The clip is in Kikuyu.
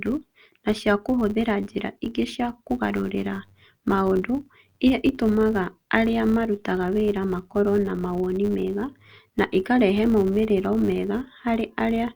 na cia kũhũthĩra njĩra ingĩ cia kũgarũrĩra maũndũ, iria itũmaga arĩa marutaga wĩra makorũo na mawoni mega, na ikarehe moimĩrĩro mega harĩ arĩa